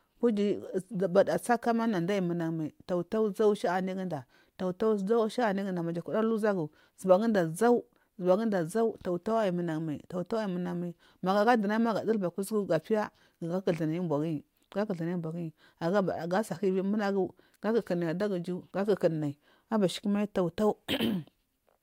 kuji bada tsaka ma nadayi munagumai tautau tautau zami shaniguda tautaugau shanigunda maja kudu luzagu jubaguda zani zubaguda zani tautau ayi munagu mai tautau ayi munagu mai magu agodunnama dulbada kuzugu gafiya kiya kuthunayi umboguyi gakuthunayi umboguyi agabada ga sahuv munagu gakukunayi adagigu ga kukunayi abashikumai tau tau tautau.